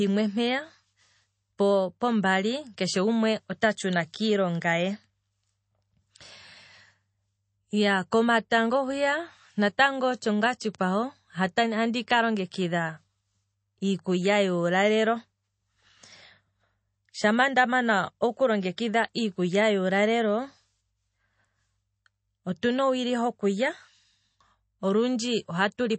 pohimwe mpeya po pombali keshe gumwe ota tshuna kiilonga ye, komatango hwiya natango otsho ngaa tshikwawo, ohandi ka longekidha iikulya yuulalelo, shama nda mana okulongekidha iikulya yuulalelo, otuna owili hokulya, olundji ohatu li